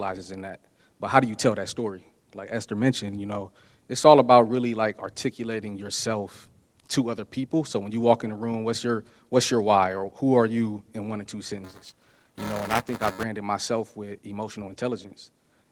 in that. But how do you tell that story? Like Esther mentioned, you know, it's all about really like articulating yourself to other people. So when you walk in the room, what's your what's your why or who are you in one or two sentences? You know, and I think I branded myself with emotional intelligence.